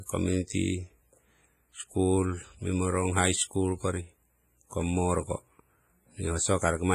kominity skul, mingmorong high school kori, komimoroko nii ho soccer manni